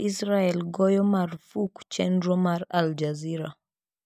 Jo-Israel goyo marfuk chenro mar Al Jazeera